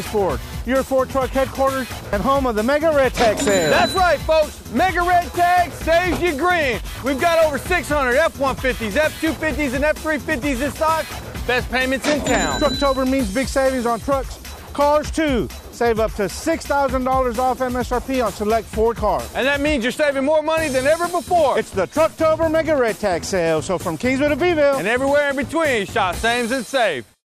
Ford, your Ford truck headquarters and home of the Mega Red Tag sale. That's right, folks. Mega Red Tag saves you green. We've got over 600 F-150s, F-250s, and F-350s in stock. Best payments in town. Trucktober means big savings on trucks, cars too. Save up to $6,000 off MSRP on select Ford cars. And that means you're saving more money than ever before. It's the Trucktober Mega Red Tag Sale. So from Kingsville to Beeville. And everywhere in between, shop Sames and save.